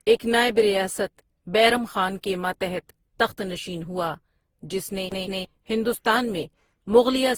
ایک نائب ریاست، بیرم خان، کے ماتحت تخت نشین ہوا، جس نے ہندوستان میں مغلیہ